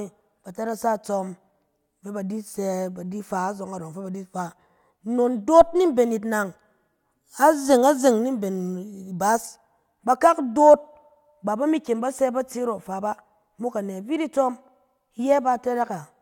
me, ba tarasa itsɔm, fɛ ba di sɛ ba di fa narɔ ifa me, nnon doot ni mben ‘it nang, azeng, azeng, ni m-ben ibaas, bakak doot ba ba mi kyem ba sɛ ba tse narɔ ifa bá, mok anɛ? Vit itsɔm, iyɛ bá tɛrɛk a?,